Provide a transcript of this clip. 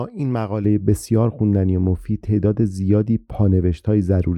این مقاله بسیار خوندنی و مفید تعداد زیادی پانوشت های ضروری